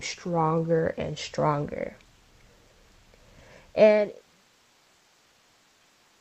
stronger and stronger. And there's always going to be a